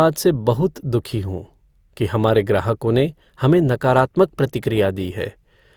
बात से बहुत दुखी हूँ कि हमारे ग्राहकों ने हमें नकारात्मक प्रतिक्रिया दी है।